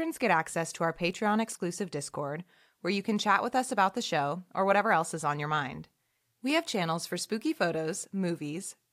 get access to our Patreon exclusive Discord, where you can chat with us about the show or whatever else is on your mind. We have channels for spooky photos, movies,